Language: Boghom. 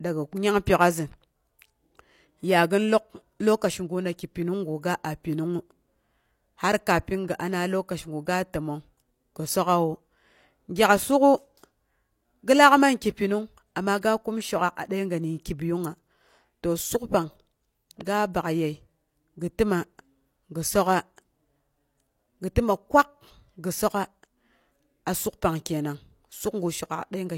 da gi nyang pyok'a zɨn ya gin lok lokaci guna ki pinung gu ga a pinungngu, har kafin gi ana lokaci gu ga təmong gi sok'awu. Gyak suk'u gilaak man kipinung a ga kum shokaak a dəiga ni kibiyungnga to suk pang, ga bakyəi gi təma, gɨ sok'a, gi təma kyak gi sok'a a suk pang kenang. Sukgu shok'aak dəi ga